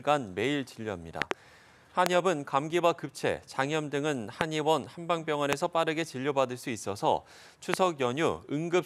매일 진료합니다. 한의협은 감기와 급체, 장염 등은 한의원 한방병원에서 빠르게 진료받을 수 있어서 추석 연휴 응급실